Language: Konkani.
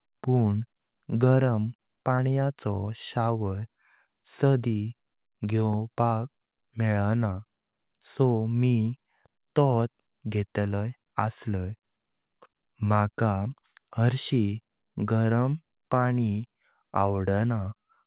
पण गरम पाण्याचो शॉवर सद्दी घ्योपाक मेलाना सो मी तोत घेतलाय असलै। माका हरशी गरम पाणी आवडना,